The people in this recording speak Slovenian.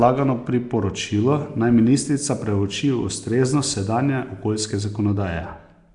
predlagano priporočilo, naj ministrica preuči ustreznost sedanje okoljske zakonodaje.